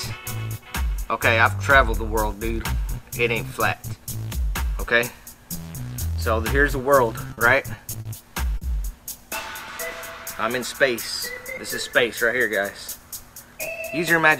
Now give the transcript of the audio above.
Okay, I've traveled the world, dude. It ain't flat. Okay? So here's the world, right? I'm in space. This is space right here, guys. Use your